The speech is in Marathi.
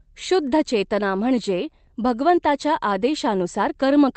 शुद्ध चेतना म्हणजे भगवंताच्या आदेशानुसार कर्म